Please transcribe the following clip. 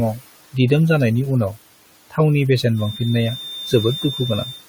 दिदोम जानायनि उनाव थावनि बेसेन बांफिन्नाया जोबोद दुखु गोनां।